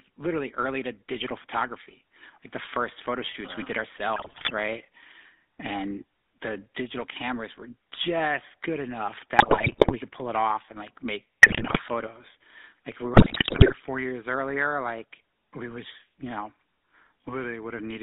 literally early to digital photography. Like the first photo shoots wow. we did ourselves, right? And the digital cameras were just good enough that like we could pull it off and like make good enough photos. Like we were like three or four years earlier, like we was, you know, literally would have needed